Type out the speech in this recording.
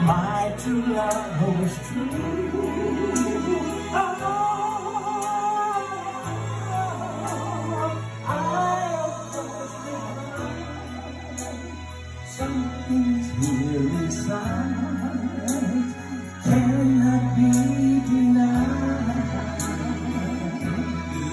till love was oh, true.